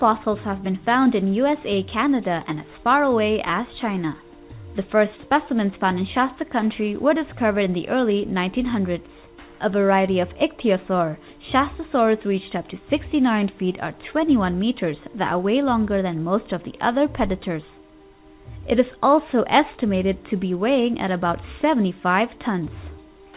fossils have been found in USA, Canada, and as far away as China. The first specimens found in Shasta County were discovered in the early 1900s. A variety of ichthyosaur, Shastasaurus, reached up to 69 feet or 21 meters that are way longer than most of the other predators. It is also estimated to be weighing at about 75 tons.